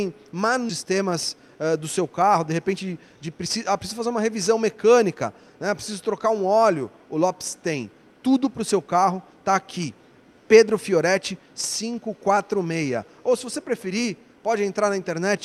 manutenção sistemas uh, do seu carro, de repente de, de, ah, fazer uma revisão mecânica, né? trocar um óleo, o Lopes tem. Tudo para o seu carro está aqui. Pedro Fioretti 546. Ou se você preferir, pode entrar na internet,